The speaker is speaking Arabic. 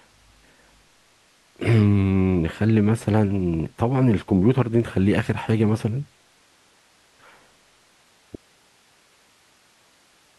نخلي مثلا طبعا الكمبيوتر دي نخليه آخر حاجة مثلا